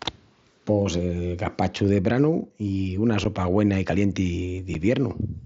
Pos el gaspachu de branu i una sopa güena i calienti d’iviernu.